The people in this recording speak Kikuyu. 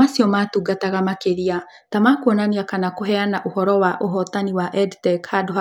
macio maatungataga makĩria ta ma kuonania kana kũheana ũhoro wa ũhotani wa EdTech handũ ha